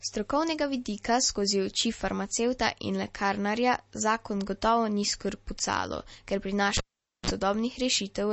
S strokovnega vidika, skozi oči farmacevta in lekarnarja, zakon gotovo ni skrpucalo, ker prinaša sodobnih rešitev